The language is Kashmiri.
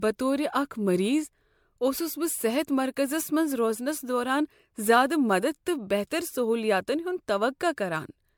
بطور اکھ مریض اوسس بہٕ صحت مرکزس منز روزنس دوران زیادٕ مدد تہٕ بہتر سہولیاتن ہُند توقع کران،